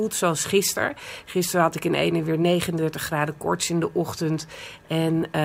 zoals gisteren. Gisteren had ik in ene weer 39 graden koorts in de ochtend en